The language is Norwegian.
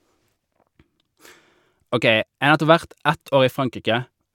OK, jeg har nettopp vært ett år i Frankrike